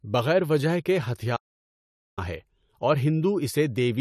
بغیر وجہ کے ہتھیار ہے اور ہندو اسے دیوی